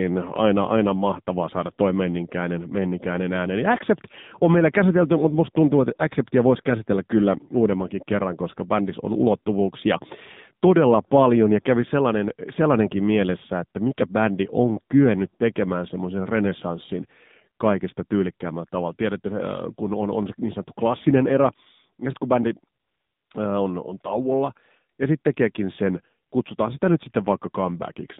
Aina, aina mahtavaa saada toi menninkäinen, menninkäinen äänen. Accept on meillä käsitelty, mutta musta tuntuu, että Acceptia voisi käsitellä kyllä uudemmankin kerran, koska bändis on ulottuvuuksia todella paljon ja kävi sellainen, sellainenkin mielessä, että mikä bändi on kyennyt tekemään semmoisen renessanssin kaikesta tyylikkäämmällä tavalla. Tiedätte, äh, kun on, on se niin sanottu klassinen era ja sitten kun bändi äh, on, on tauolla ja sitten tekeekin sen – kutsutaan sitä nyt sitten vaikka comebackiksi,